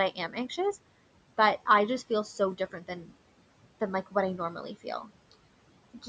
I am anxious, but I just feel so different than than like what I normally feel. Do